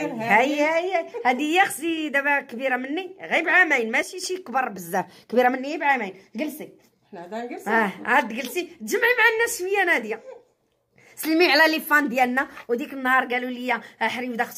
هاي هاي هذه هي خصي دابا كبيره مني غير بعامين ماشي شي كبر بزاف كبيره مني بعامين جلسي حنا غادا اه عاد جلسي تجمعي مع الناس شويه ناديه سلمي على لي فان ديالنا وديك النهار قالوا لي آه، حريم اختك